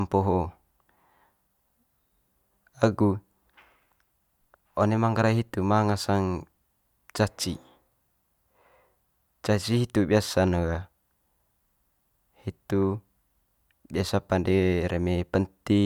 empo ho agu one manggarai itu manga ngasang ne caci. Caci hitu bisa'n ne ga hitu biasa pande reme penti,